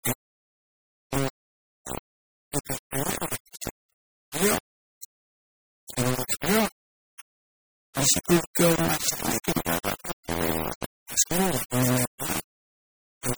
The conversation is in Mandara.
ang bu bu kapnets mene simi inamon leong, simi nos leong a gi si ko vitor ma sa ne kenvava a kap kovo, a kesen malan mi mene mo ha evoi